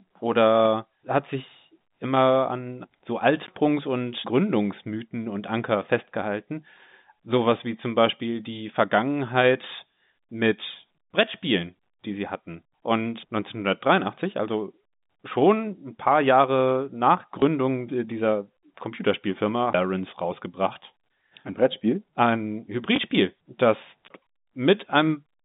oder hat sich immer an so alte Ursprungs- und Gründungsmythen und Anker festgehalten. Sowas wie zum Beispiel die Vergangenheit mit Brettspielen, die sie hatten. Und 1983, also schon ein paar Jahre nach Gründung dieser Computerspielfirma, Barons rausgebracht. Ein Brettspiel? Ein Hybridspiel, das läuft mit einem